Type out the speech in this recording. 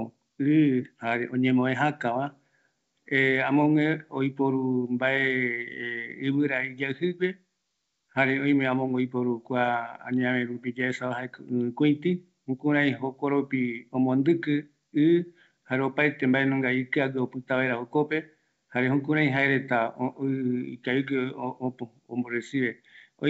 ñamoejäkä vaera, öime jeta kïraï oyeapo vaera, jokuara yaiporu ɨvɨra iyaɨjɨ, ɨvɨkuitɨ, jare limon tɨɨ guepe, tëtäguaju rupi öimema oitɨ